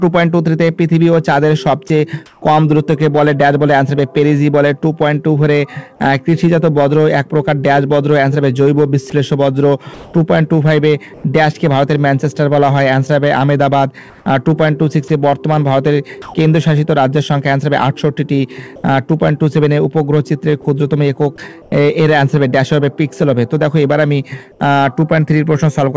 two point two থ্রিতে পৃথিবী ও চাঁদের সবচেয়ে কম দূরত্বকে বলে ড্যাশ বলে অ্যান্সার হবে পেরিজি বলে টু পয়েন্ট টু ফোরে কৃষিজাত বজ্র এক প্রকার ড্যাশ বজ্র অ্যান্সার হবে জৈব বিশ্লেষ বজ্র টু পয়েন্ট টু ফাইভে ড্যাশকে ভারতের ম্যানচেস্টার বলা হয় অ্যান্সার হবে আহমেদাবাদ টু পয়েন্ট টু সিক্সে বর্তমান ভারতের কেন্দ্রশাসিত রাজ্যের সংখ্যা অ্যান্সার হবে আটষট্টিটি টু পয়েন্ট টু সেভেনে উপগ্রহ চিত্রের ক্ষুদ্রতম একক এর অ্যান্সার হবে ড্যাশ হবে পিক্সেল হবে তো দেখো এবার আমি টু পয়েন্ট থ্রির প্রশ্ন সলভ